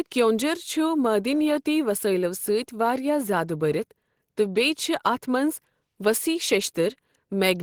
کیونجھر چُھ دنِیٲتی وَسٲیِلو سۭتہِ واریاہ زِیادٕ بٔرِتھ تہٕ بیٛیہِ چِھ اَتھ مَنٛز وصیح شِشتٕر ،